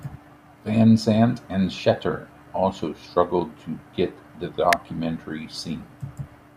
Van Zandt and Schechter also struggled to get the documentary seen.